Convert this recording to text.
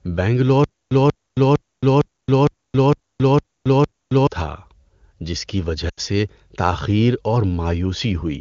بنگلور تھا، جس کی وجہ سے تاخیر اور مایوسی ہوئی۔